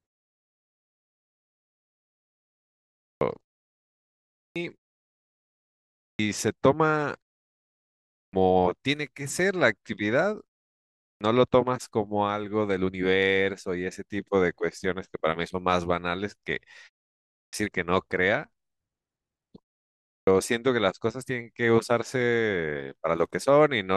Sí, pero mí, si se toma como tiene que ser la actividad, no lo tomas como algo del universo y ese tipo de cuestiones que para mí son más banales, que, decir que no crea, pero siento que las cosas tienen que usarse para lo que son y no